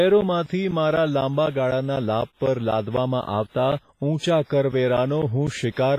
શેરોમાંથી મારા લાંબા ગાળાના લાભ પર લાદવામાં આવતા ઊંચા કરવેરાનો હું શિકાર